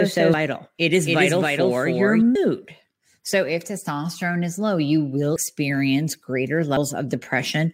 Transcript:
so so It is vital for your mood. So if testosterone is low, you will experience greater levels of depression